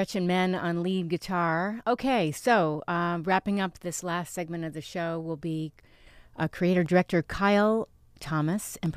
Gretchen Menn on lead guitar. Okay, so uh, wrapping up this last segment of the show will be uh, creator director Kyle Thomas and